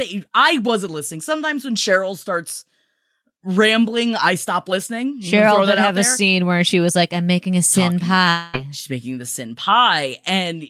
they I wasn't listening. Sometimes when Cheryl starts rambling, I stop listening. Cheryl did have there? a scene where she was like, "I'm making a sin Talking. pie." She's making the sin pie, and